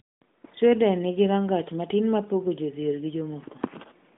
Sweden nengi rangach matin mapogo jo dhier gi jomoko